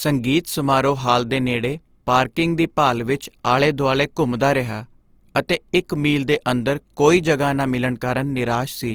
ਸੰਗੀਤ ਸਮਾਰੋਹ ਹਾਲ ਦੇ ਨੇੜੇ ਪਾਰਕਿੰਗ ਦੀ ਭਾਲ ਵਿੱਚ ਆਲੇ ਦੁਆਲੇ ਘੁੰਮਦਾ ਰਿਹਾ ਅਤੇ ਇੱਕ ਮੀਲ ਦੇ ਅੰਦਰ ਕੋਈ ਜਗ੍ਹਾ ਨਾ ਮਿਲਣ ਕਾਰਨ ਨਿਰਾਸ਼ ਸੀ